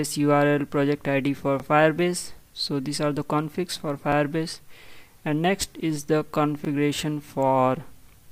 URL project ID for Firebase so these are the configs for Firebase and next is the configuration for